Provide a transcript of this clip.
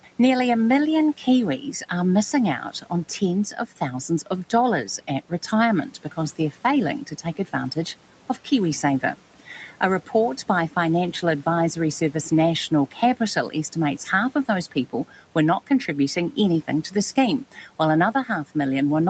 Nearly a million Kiwis are missing out on tens of thousands of dollars at retirement because they're failing to take advantage of KiwiSaver. A report by Financial Advisory Service National Capital estimates half of those people were not contributing anything to the scheme, while another half million were